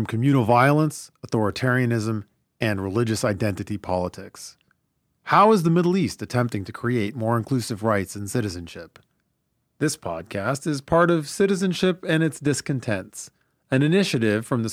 communal violence, authoritarianism, and religious identity politics. How is the Middle East attempting to create more inclusive rights and citizenship? This podcast is part of Citizenship and Its Discontents, an initiative from the